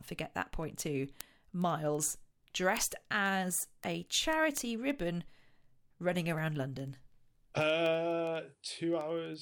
forget that point too. Miles dressed as a charity ribbon running around London? Uh, two hours,